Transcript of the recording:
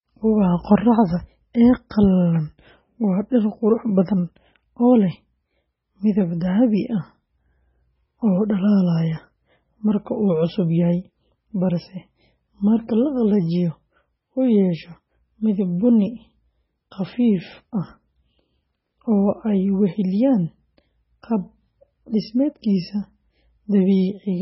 Ubaxa qorraxda ee qalalan, waa dhir qurux badan oo leh midab dahabi ah oo dhalaalaya marka uu cusub yahay, balse marka la qalajiyo uu yeesho midab bunni khafiif ah oo ay weheliyaan qaab-dhismeedkiisii dabiiciga